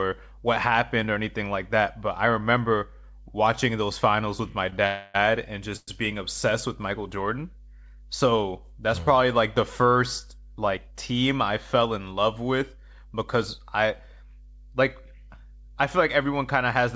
what happened or anything like that, but I remember watching those finals with my dad and just being obsessed with Michael Jordan. So that's mm. probably like the first like team I fell in love with because I like I feel like everyone kind of has